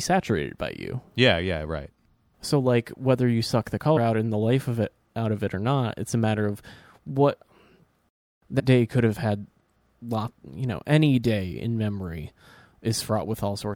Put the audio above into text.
desaturated by you. Yeah, yeah, right. So like whether you suck the color out in the life of it out of it or not, it's a matter of what that day could have had lot you know, any day in memory is fraught with all sorts